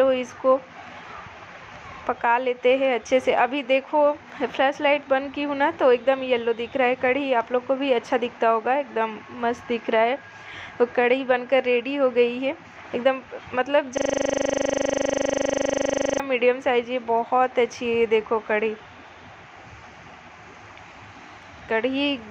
इसको पका लेते हैं अच्छे से अभी देखो फ्लैश लाइट बंद की हूँ ना तो एकदम येलो दिख रहा है कढ़ी आप लोग को भी अच्छा दिखता होगा एकदम मस्त दिख रहा है तो कढ़ी बनकर रेडी हो गई है एकदम मतलब मीडियम साइज ये बहुत अच्छी है देखो कढ़ी कढ़ी